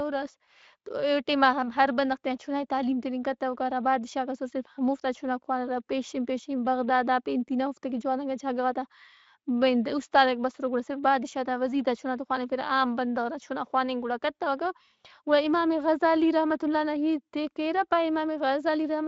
دور اس۔ تو a team آ ہر بندغ تینا چُنا ئے تعلیم تِننگ کتوکہ۔ ہرا بادشاہک اسر، صرف ہموفتا چناک خوانارہ۔ پیشن پیشن بغداد آ پین تین اوفت ئے کہ جواننگا جاگہ غات آ بہ-انت اُستاداک بسرہ گڑاصرف بادشات آ، وزیرت آ چُنا ت ئے خوانِفیرہ۔ عام بندغ نا چنا خواننگ گڑا کتوکہ۔ گڑا امام غزالی رحمت اللہ علیہ نا ہیت ئے کیرہ پائہہ امام غزالی رحمت